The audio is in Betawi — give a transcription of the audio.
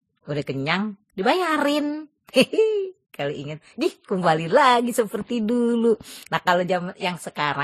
udeh kenyang dibayarin kalo inget dih kembali lagi seperti dulu nah kalau yang sekarang